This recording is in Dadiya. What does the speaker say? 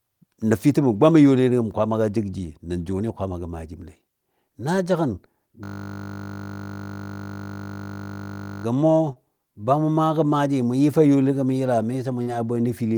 nəfitəmə gwam a youlini gəm Kwaamaga jəgji nən jʊni Kwaamagɔ maa jimle, na jəgən ga mɔ ba mʊ maa gəm maaji mʊ yɨ fa youlini gəm yəla miso mʊ nya nəfilile